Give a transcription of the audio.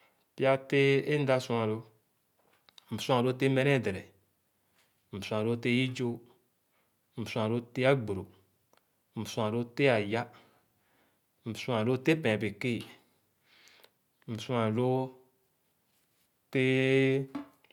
Pya tẽh é mda sua lõõ. Msua looteh mene-adere, msua lõõ tẽh ipzoo, msua lõõ teh agboro, msua lõõ tẽh ayãh, msua lõõ tẽh pɛɛn bekee, msua lõõ